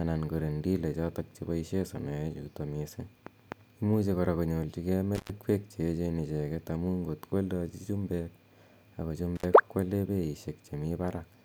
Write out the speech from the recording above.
anan ko Rendile chotok che paishe sonoechutok missing'. Imuci kora konyorchigei melekwek che echen icheget amu ngot ko aldaji chumbek , ako chumbek ko ale peishek chemi parak,